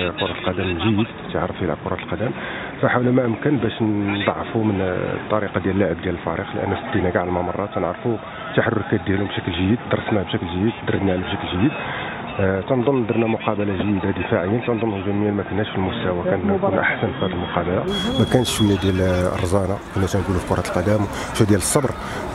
كره القدم جيد تعرف يلعب كره القدم فحاولنا ما امكن باش نضعفوا من الطريقه ديال اللعب ديال الفريق لان سدينا كاع الممرات تنعرفوا التحركات ديالهم بشكل جيد درسناه بشكل جيد دربنا عليه بشكل جيد آه، تنظن درنا مقابله جيده دفاعيا تنظن جميعا ما كناش في المستوى نكون احسن في هذه المقابله ما كانش شويه ديال الرزانه كنا تنقولوا في كره القدم شويه ديال الصبر